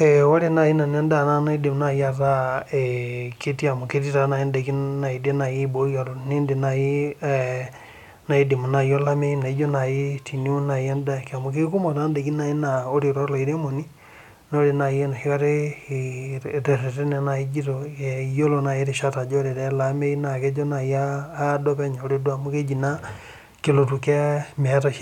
Ee ore naaji nanu edaa, naidim naaji aiboi, nidim naaji, naidimi naaji olameyu, teniun naaji edaa, amu ikumok naaji idaikin naa ore taa olairemoni, naa kidim naaji enoshi kata iteretane, naaji ijito ore naaji irishat ele amayu naa kejo naaji aat, aadol penyo. ore naa amu keji naa ore